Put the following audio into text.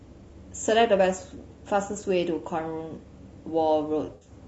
select the fastest way to Cornwall Road